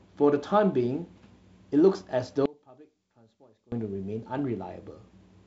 for the time being it looks as though going to remain unreliable